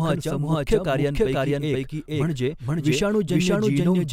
समूहाच्या मुख्य कार्यांपैकी एक म्हणजे विषाणूजन्य